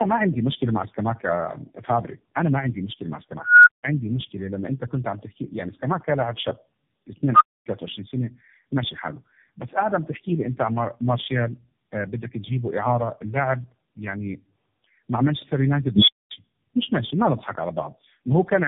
ما عندي مشكله مع سكاماكا فابري انا ما عندي مشكله مع سكاماكا عندي مشكله لما انت كنت عم تحكي يعني سكاماكا لاعب شاب 22 23 سنه ماشي حاله بس قاعد عم تحكي لي انت عن مارشيال آه، بدك تجيبه اعاره اللاعب يعني مع مانشستر يونايتد ماشي مش ماشي ما نضحك على بعض ما هو كان